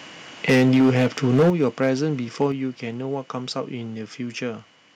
and you have to know your present before you can know what comes up in the future